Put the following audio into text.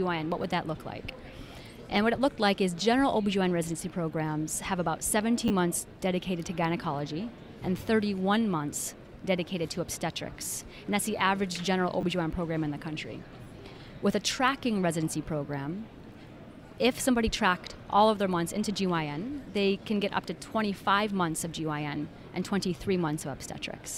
GYN, what would that look like? And what it looked like is general OBGYN residency programs have about 17 months dedicated to gynecology and 31 months dedicated to obstetrics. And that's the average general OBGYN program in the country. With a tracking residency program, if somebody tracked all of their months into GYN, they can get up to 25 months of GYN and 23 months of obstetrics.